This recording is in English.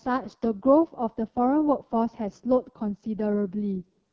such the growth of the foreign workforce has slowed considerably